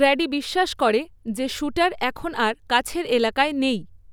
Grady বিশ্বাস করে যে শ্যুটার এখন আর কাছের এলাকায় নেই।